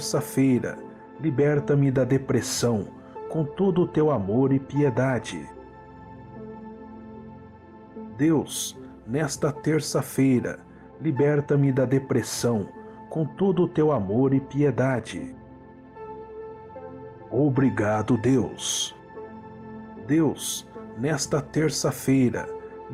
terça-feira, liberta-me da depressão com todo o teu amor e piedade. Deus, nesta terça-feira. Liberta-me da depressão com todo o teu amor e piedade. Obrigado, Deus. Deus, nesta terça-feira,